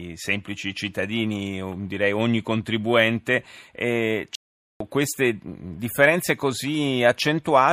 semplici cittadini, direi ogni contribuente. E queste differenze così accentuate